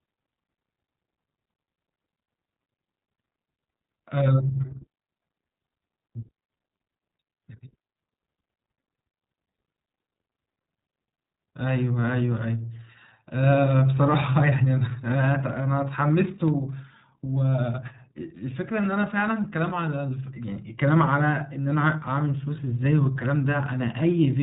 آه، ايوه ايوه ايوه آه بصراحة يعني أنا أنا أنا اتحمست و... و الفكرة إن أنا فعلا الكلام على الف... يعني الكلام على إن أنا أعمل فلوس إزاي والكلام ده أنا أي